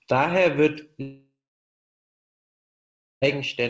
Daher wird eigenständiges